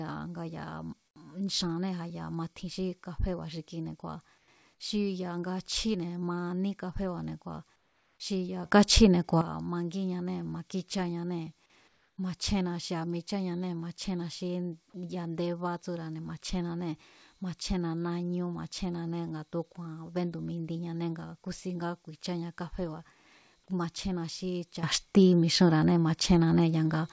nga ya̱a xa̱annee̱ a̱ ya̱ ma tjin xí kaféba̱ xi kine̱ kua̱ xi ya̱nga chjíne̱ maaní kafeba̱ kua̱ xi ya̱a kachjíne̱ mangíñanée̱ makíchañanée̱ machjen xi ya̱a micháñanee̱ machjénna xí yandéba̱ tsúra̱ne̱ machjennanée̱, machjénna náñú machjénanée̱ nga tu̱úku̱a̱n bendu̱mindinanee̱ nga kúsin nga ku̱i̱cháña káféba̱ machjénna xí chaxtí mixúnra̱nee̱ machjenanée̱ ya̱nga